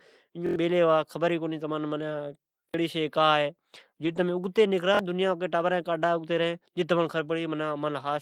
شئی جی خبر کونی۔ دنیا مین اگتے نکرا این آپکے ٹابرین بھے اگتے کاڈا ، اٹھے ایون